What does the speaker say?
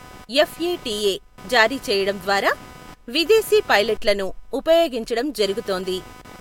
FATA జారీ చేయడం ద్వారా విదేశీ పైలట్లను ఉపయోగించడం జరుగుతోంది.